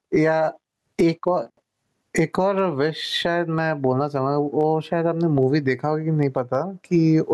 या एक और एक और विश शायद मैं बोलना चाहूंगा वो शायद आपने मूवी देखा होगा कि नहीं पता कि